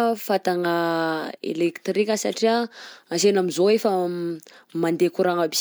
fatagna elektrika satria antsena am'zao efa m- mandeha courant-gna aby